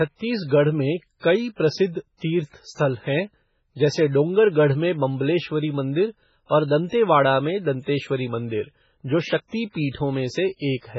छत्तीसगढ़ में कई प्रसिद्ध तीर्थ स्थल हैं, जैसे डोंगरगढ़ में बम्बलेश्वरी मंदिर और दंतेवाड़ा में दंतेश्वरी मंदिर, जो शक्ति पीठों में से एक